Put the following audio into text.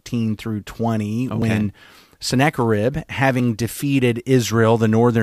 18 through 20, okay. when Sennacherib, having defeated Israel, the northern